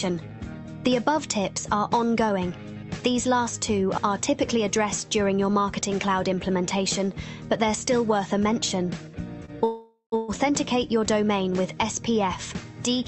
The above tips are ongoing these last two are typically addressed during your Marketing Cloud implementation, but they're still worth a mention. Authenticate your domain with SPF,